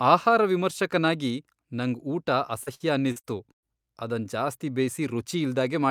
ಆಹಾರ ವಿಮರ್ಶಕನಾಗಿ ನಂಗ್, ಊಟ ಅಸಹ್ಯ ಅನ್ನಿಸ್ತು ಅದನ್ ಜಾಸ್ತಿ ಬೇಯ್ಸಿ ರುಚಿ ಇಲ್ದಾಗೆ